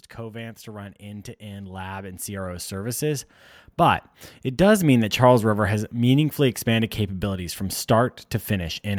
Covance to run end to end lab and CRO services, but it does mean that Charles River has meaningfully expanded capabilities from start to finish in